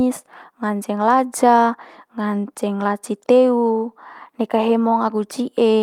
nganceng laja, nganceng laci teu, neka hemong agu ci'e